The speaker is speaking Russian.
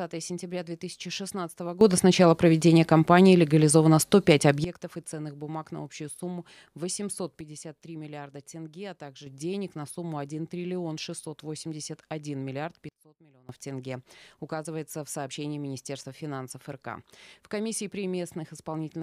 сентября 2016 года с начала проведения кампании легализовано 105 объектов и ценных бумаг на общую сумму 853 миллиарда тенге, а также денег на сумму 1 триллион 681 миллиард 500 миллионов тенге, указывается в сообщении Министерства финансов РК. В комиссии при местных исполнительных